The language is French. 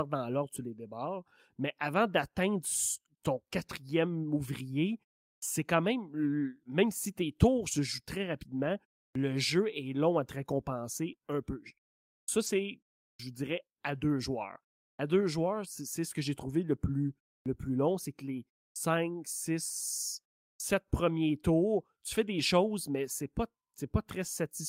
dans l'ordre, tu les débordes. Mais avant d'atteindre ton quatrième ouvrier, c'est quand même, même si tes tours se jouent très rapidement, le jeu est long à te récompenser un peu. Ça, c'est, je dirais, à deux joueurs. À deux joueurs, c'est ce que j'ai trouvé le plus, le plus long, c'est que les cinq, six, sept premiers tours, tu fais des choses, mais c'est pas c'est pas très satisfaisant.